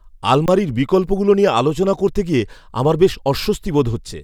আলমারির বিকল্পগুলো নিয়ে আলোচনা করতে গিয়ে আমার বেশ অস্বস্তি বোধ হচ্ছে।